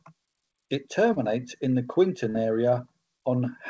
It terminates in the Quinton area on